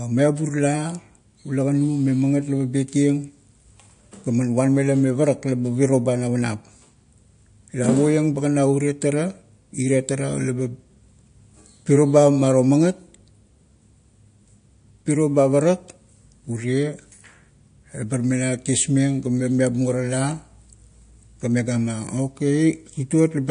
miabur la, ulakanu me magat laba betieng, gaman, vanmela me parak laba piro ba parak navanap la puoieng bagan na urie taea, irie tara laba piro ba maro magat, piro ba parak. Urie, ebar mela tiesmeng, ga miabung ara la, ga megama, oaky "tituot labar